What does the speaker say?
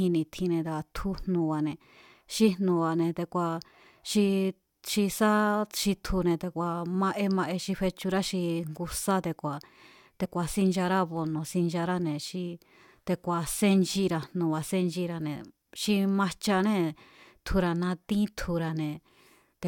jin ni̱tjinne̱ te̱ku̱a̱ tju jnu̱ba̱ne̱ xi jnu̱ba̱ne̱ te̱ku̱a̱ xi xi sá xi tjune̱ te̱ku̱a̱ ma e ma e xí fechurá xi ngu sá te̱ku̱a̱, te̱ku̱a̱ xinchará abono̱ xincharáne̱ xi te̱ku̱a̱ senchira̱ jnu̱ba̱ senchira̱ne̱ xi majchanée̱ tjura̱ natín tjura̱ne̱,